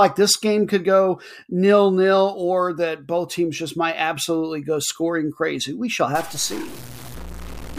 like this game could go nil nil, or that both teams just might absolutely go scoring crazy. We shall have to see.